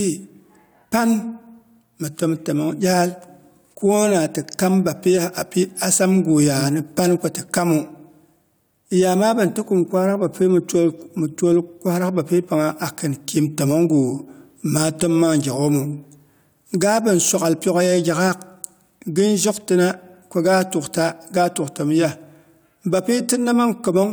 pan mi təm təmong iyal kona ti kam bapiya api asamguya ni panko ti kamu. Yamabinti kum kwarak bapi yu mi twal kwarak bapi pangha akin kim təmong gu maa təm mang gyah ghomu. Gabin swag'ghal pyokyei gyak'ghaak gin zhoktina ko ga tukta ga tuk temyiyai. Bapi tinna mang kəmong